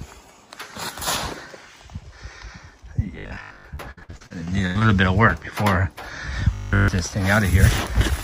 Yeah, need a little bit of work before we drive this thing out of here.